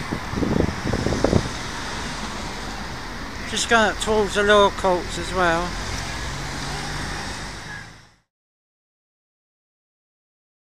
Just going up towards the law courts as well.